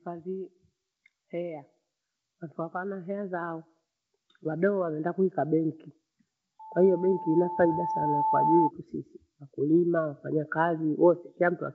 bahifadhi heya. Watu wakanaheza wadoa waenda kuika benki. Kwahiyo benki ina faida sana kwaajili yetu sisi wakulima, wafanyakazi, wote kiya mtu